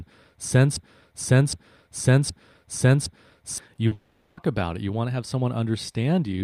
sense you about it. You want to have someone understand you